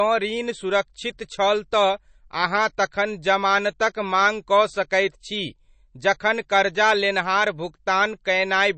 जँ ऋण सुरक्षित छल तऽ अहाँ तखन जमानतक माङ कऽ सकैत छी जखन करजा लेनहार भुकतान कयनाय